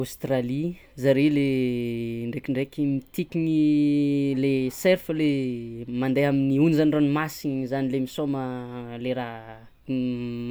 Aostralia, zare le ndrekindreky mitikigny le serfa la mande amin'ny onjan-dranomasiny le misaoma le raha